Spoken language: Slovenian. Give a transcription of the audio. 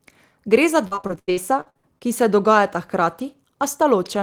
Gre za dva procesa, ki se dogajata hkrati, a sta ločena.